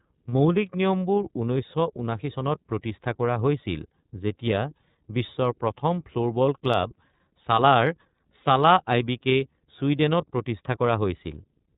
মৌলিক নিয়মবোৰ ১৯৭৯ চনত প্ৰতিষ্ঠা কৰা হৈছিল যেতিয়া বিশ্বৰ প্ৰথম ফ্লোৰবল ক্লাব, ছালাৰ ছালা আই.বি.কে, চুইডেনত প্ৰতিষ্ঠা কৰা হৈছিল।